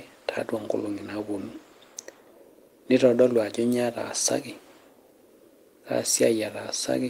tiatua inkolongi naaponu. Nitodolu ajo inyoo etaasaki, aasiai etaasaki,